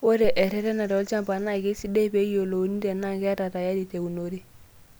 Ore eretenare olchamba naa keisidai pee eiyiolouni tenaa ketaa tayari teunore.